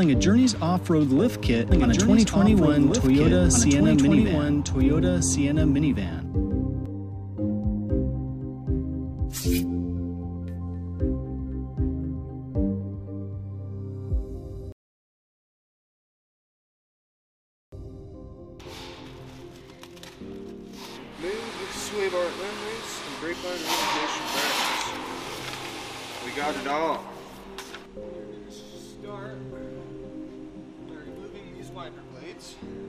a Journeys off-road lift kit on a 2021 Toyota Sienna minivan. We got it all. wiper blades.